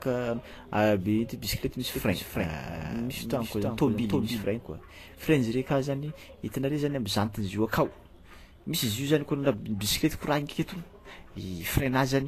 bisikleta misy frein misy fotoagna koa zany tobile misy frein koa; freinzy reo akao zany hitanareo ao amin'ny janten'izy io akao misy zio zany kony raha ny bisklety koraniko aketo gente freinazy